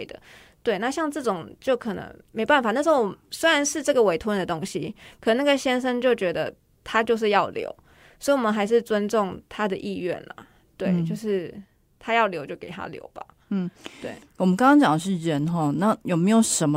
的。对，那像这种就可能没办法。那时候虽然是这个委托人的东西，可那个先生就觉得他就是要留，所以我们还是尊重他的意愿了。对，就是他要留就给他留吧。嗯，对，我们刚刚讲的是人哈，那有没有什么